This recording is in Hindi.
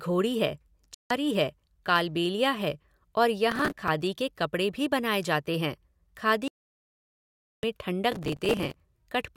घोड़ी है, चारी है, कालबेलिया है और यहाँ खादी के कपड़े भी बनाए जाते हैं, खादी में ठंडक देते हैं,